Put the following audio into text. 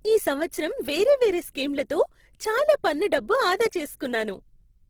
ఈ సంవత్సరం వేరే వేరే స్కీంలతో చాలా పన్ను డబ్బు ఆదా చేస్కున్నాను.